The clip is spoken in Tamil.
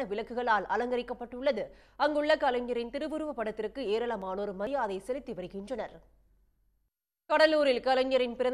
விளக்குகளால் அலங்கரிக்கப்பட்டுள்ளது அங்குள்ள கலைஞரின் திருவுருவப்படத்திற்கு ஏராளமானோர் மரியாதை செலுத்தி வருகின்றனர் கடலூரில் கலைஞரின் பிறந்த